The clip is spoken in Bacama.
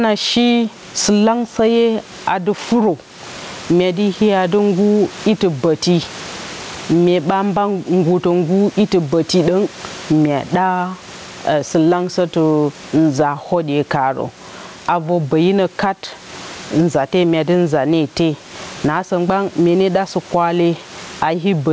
shisɨlansǝye adɨ furǝ yedɨ iya dɨ ngɨr iti ɓǝti myeɓa mba ngɨtɨ ngur iti bǝti dǝng mye ɗa sɨlangsǝtǝ. nza whodyekarǝn avǝr ɓǝyinǝ kat nzate myedɨ nzate ne te nasǝ mgban myenedɨ ɗa sɨkwale ahib